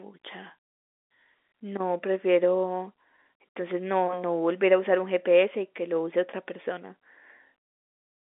pucha. No, prefiero. Entonces, no, no volver a usar un GPS y que lo use otra persona.